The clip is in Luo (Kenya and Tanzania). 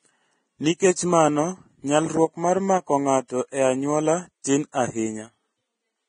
NIkech mano nyalruok mar mako ng'ato e anyuola tin ahinya